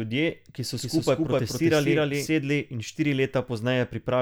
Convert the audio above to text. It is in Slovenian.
ljudje, ki so skupaj protestirali, sedli in štiri leta pozneje pripravili